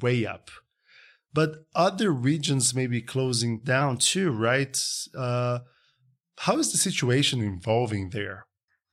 way up. But other regions may be closing down too, right? Uh, how is the situation evolving there?